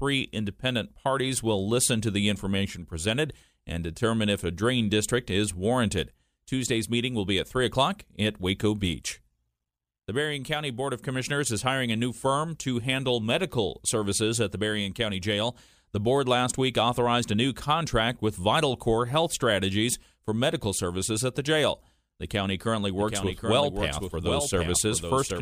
three independent parties will listen to the information presented and determine if a drain district is warranted. Tuesday's meeting will be at 3 o'clock at Weko Beach. The Berrien County Board of Commissioners is hiring a new firm to handle medical services at the Berrien County Jail. The board last week authorized a new contract with VitalCore Health Strategies for medical services at the jail. The county currently works with WellPath for those services, first